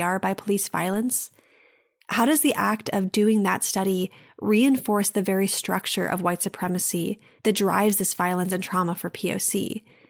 are by police violence? How does the act of doing that study reinforce the very structure of white supremacy that drives this violence and trauma for POC?